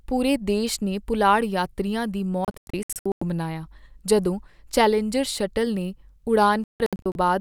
ਪੂਰੇ ਦੇਸ਼ ਨੇ ਪੁਲਾੜ ਯਾਤਰੀਆਂ ਦੀ ਮੌਤ 'ਤੇ ਸੋਗ ਮਨਾਇਆ ਜਦੋਂ ਚੈਲੇਂਜਰ ਸ਼ਟਲ ਨੇ ਉਡਾਣ ਭਰਨ ਤੋਂ ਬਾਅਦ